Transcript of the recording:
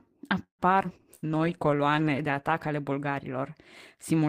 apar noi coloane de atac ale bulgarilor,